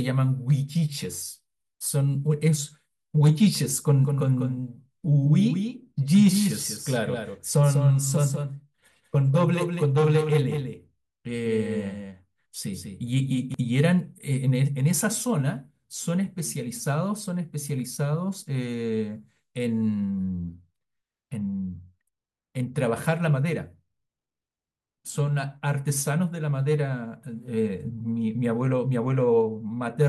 llaman huilliches. Son, u- es huilliches con, con huilliches, claro. Son, son con doble, con doble L. Eh, sí, y, y- y eran eh, en, e- en esa zona, son especializados, son especializados eh, en, en, en trabajar la madera son a- artesanos de la madera. eh, mi, mi abuelo, mi abuelo